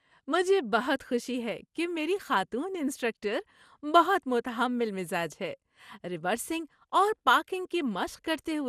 مجھے بہت خوشی ہے کہ میری خاتون انسٹرکٹر بہت متحمل مزاج ہے؛ ریورسنگ اور پارکنگ کی مشق کرتے ہوئے